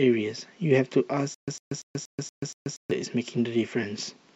areas you have to ask that is making the difference